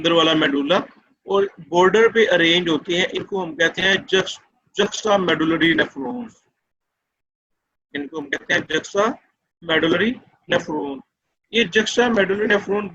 अंदर वाला मेडुला और बॉर्डर पे अरेंज होती हैं इनको हम कहते हैं जक्स जक्सा मेडुलरी नेफ्रोन्स इनको हम कहते हैं जक्सा मेडुलरी नेफ्रोन ये जक्सा मेडुलरी नेफ्रोन